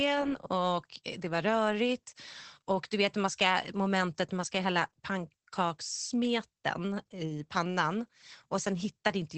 och det var rörigt. Och du vet man ska, momentet när man ska hälla pank pepparkakssmeten i pannan. Och sen hittade inte